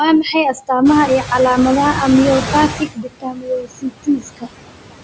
Waa maxay astamaha iyo calaamadaha Amyopathic dermatomyositiska?